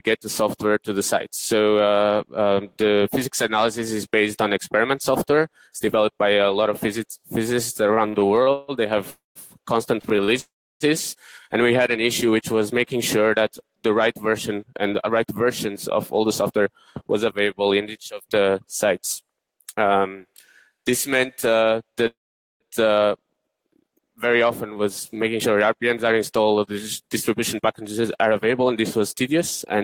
get the software to the sites. So uh, um, the physics analysis is based on experiment software. It's developed by a lot of physicists around the world. They have constant releases, and we had an issue which was making sure that the right version and the right versions of all the software was available in each of the sites. Um, this meant uh, that uh, very often was making sure RPMs are installed, the distribution packages are available, and this was tedious and